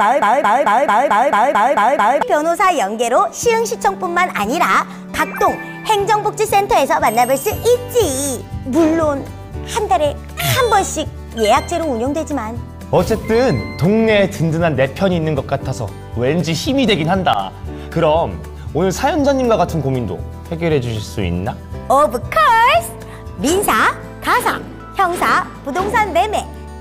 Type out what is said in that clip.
변호사 연계로 시흥시청뿐만 아니라 각동 행정복지센터에서 만나볼 수 있지. 물론 한 달에 한 번씩 예약제로 운영되지만 어쨌든 동네에 든든한 내 편이 있는 것 같아서 왠지 힘이 되긴 한다. 그럼 오늘 사연자님과 같은 고민도 해결해 주실 수 있나? 오브 컬스! 민사, 가사, 형사, 부동산 매매